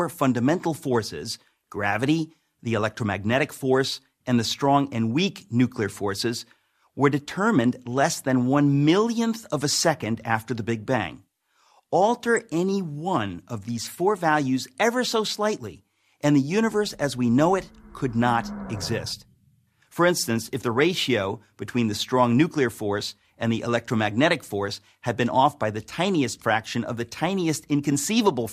fundamental forces gravity, the electromagnetic force, and the strong and weak nuclear forces were determined less than one millionth of a second after the Big Bang. Alter any one of these four values ever so slightly, and the universe as we know it could not exist. For instance, if the ratio between the strong nuclear force and the electromagnetic force had been off by the tiniest fraction of the tiniest inconceivable